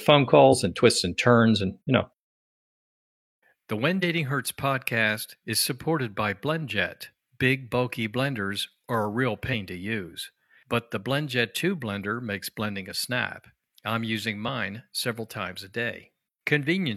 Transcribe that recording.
phone calls and twists and turns and, you know. The When Dating Hurts podcast is supported by BlendJet. Big bulky blenders are a real pain to use, but the BlendJet 2 blender makes blending a snap. I'm using mine several times a day. Convenience